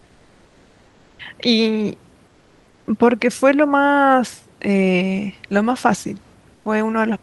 Y Porque fue lo más, eh, lo más fácil. Fue uno de los